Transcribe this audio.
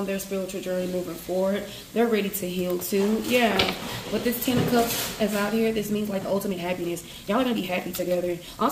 their spiritual journey moving forward. They're ready to heal too. Yeah. But this Ten of Cups is out here. This means like the ultimate happiness. Y'all are going to be happy together. Also